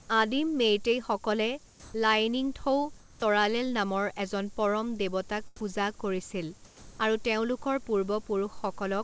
আদিম মেইতেইসকলে লাইনিংথৌ ছ'ৰালেল নামৰ এজন পৰম দেৱতাক পূজা কৰিছিল, আৰু তেওঁলোকৰ পূৰ্বপুৰুষসকলক